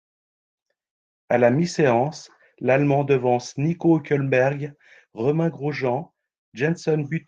À la mi-séance, l'Allemand devance Nico Hülkenberg, Romain Grosjean, Jenson